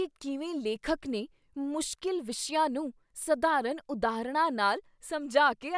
ਕਿਵੇਂ ਲੇਖਕ ਨੇ ਮੁਸ਼ਕਿਲ ਵਿਸ਼ਿਆਂ ਨੂੰ ਸਧਾਰਨ ਉਦਾਹਰਣਾਂ ਨਾਲ ਸਮਝਾ ਕੇ